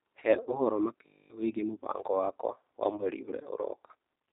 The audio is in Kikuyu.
He ũhoro makĩria wĩgiĩ mũbango wakwa wa mweri ũrĩa ũroka